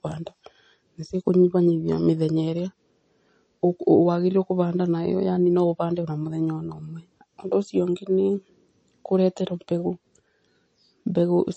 kũbanda, na nĩ ci kũnyibanyibia mĩthenya ĩrĩa wagĩrĩire kũbanda nayo yaani no ũbande ona mũthenya o no ũmwe. Ũndũ ũcio ũngĩ nĩ kũreterwo mbegũ, mbegũ